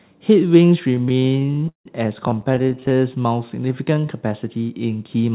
headwinds remain as competitors mount significant capacity in key